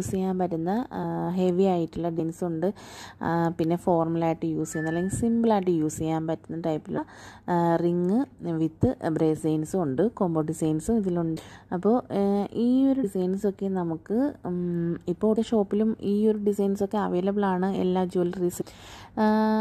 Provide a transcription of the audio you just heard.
ചെയ്യാൻ പറ്റുന്ന ഹെവി ആയിട്ടുള്ള ഡിസൈൻസ് ഉണ്ട് പിന്നെ ഫോർമലായിട്ട് യൂസ് ചെയ്യുന്ന അല്ലെങ്കിൽ സിമ്പിളായിട്ട് യൂസ് ചെയ്യാൻ പറ്റുന്ന ടൈപ്പിലുള്ള റിങ് വിത്ത് ബ്രേസ്ലെറ്റ് ഡിസൈൻസും ഉണ്ട് കോംബോ ഡിസൈൻസും ഇതിലുണ്ട് അപ്പോൾ ഈ ഒരു ഡിസൈൻസൊക്കെ നമുക്ക് ഇപ്പോൾ ഷോപ്പിലും ഈ ഒരു ഡിസൈൻസൊക്കെ അവൈലബിൾ ആണ് എല്ലാ ജ്വല്ലറീസിലും